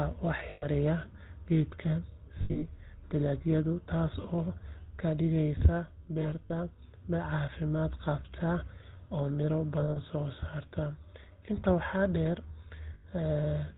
ay waxyeeleeyaan geedaha iyo dalagyada, taasoo ka dhigeysa beerta mid caafimaad qabta oo miro badan soo saarta. Intaa waxaa dheer,